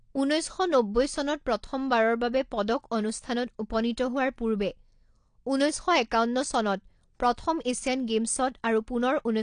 ঊনৈছ শ নব্বৈ চনত প্ৰথমবাৰৰ বাবে পদক অনুষ্ঠানত উপনীত হোৱাৰ পূৰ্বে ঊনৈছ শ একাৱন্ন চনত প্ৰথম এছিয়ান গেমছত আৰু পুনৰ ঊনৈছ